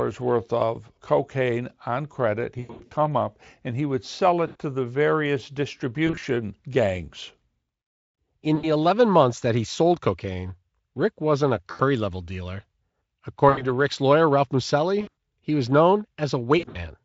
worth of cocaine on credit. He would come up and he would sell it to the various distribution gangs. In 11 months that he sold cocaine, Rick wasn't a curry level dealer. According to Rick's lawyer, Ralph Musilli, he was known as a man,